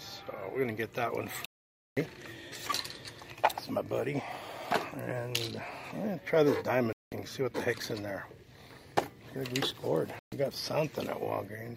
So we're going to get that one for It's my buddy. And I'm going to try this Diamond King, see what the heck's in there. Good, we scored. got something at Walgreens.